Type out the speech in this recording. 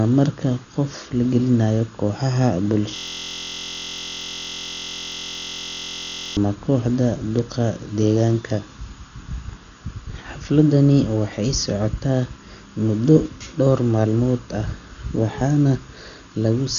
marka qof la gelinayo kooxaha bulshada ama kooxda duqa deegaanka. Xafladani waxay socotaa muddo dhawr maalmood ah waxaana lagu